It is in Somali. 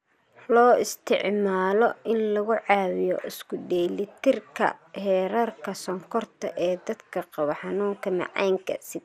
Loo isticmaalo in lagu caawiyo isku dheelitirka heerarka sonkorta ee dadka qaba xanuunka macaanka (si